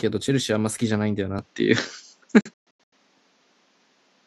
けど、チェルシーあんま好きじゃないんだよなっていう。